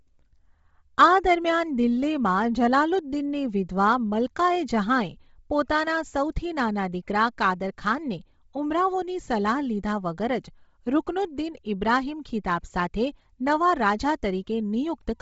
આ દરમિયાન, દિલ્હીમાં, જલાલુદ્દીનની વિધવા મલ્કા એ જહાંએ પોતાના સૌથી નાના દીકરા કાદર ખાનને ઉમરાવોની સલાહ લીધા વગર જ રુકનુદ્દીન ઇબ્રાહિમ ખિતાબ સાથે નવા રાજા તરીકે નિયુક્ત